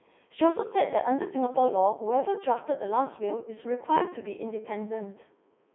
she also said that under Singapore law whoever drafted the last will is required to be independent